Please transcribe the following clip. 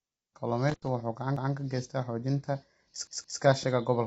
Kalluumeysigu wuxuu gacan ka geystaa xoojinta iskaashiga